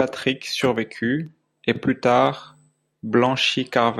Kilpatrick survécu, et plus tard blanchit Carver